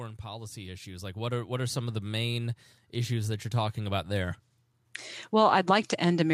foreign policy issues? Like, what are what are some of the main issues that you're talking about there? Well, I'd like to end